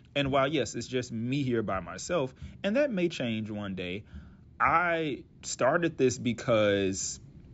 And while, yes, it's just me here by myself, and that may change one day, I started this because